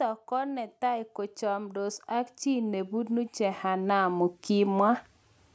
Nitok ko ki netai kochamdoos ak chii nepinu jehanamu kimwa